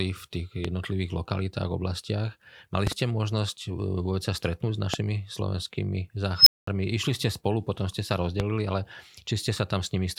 v tých jednotlivých lokalitách, oblastiach, mali ste možnosť e, vôbec sa stretnúť s našimi slovenskými záchranármi? Išli ste spolu, potom ste sa rozdelili, ale či ste sa tam s nimi